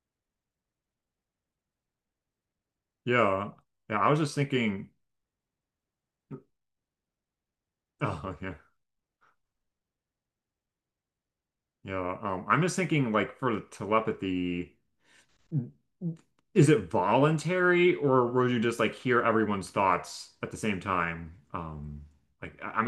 Yeah. Yeah, I was just thinking Oh yeah, yeah. Um, I'm just thinking like for the telepathy, is it voluntary or would you just like hear everyone's thoughts at the same time? Um, like I- I'm